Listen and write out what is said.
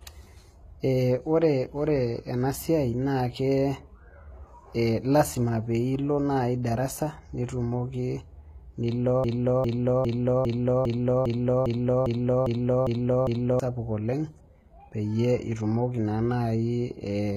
Ee ore ore enasiai na lasima peilo nai darasa nitumoki nilo sapuk oleng peyie itumoki nai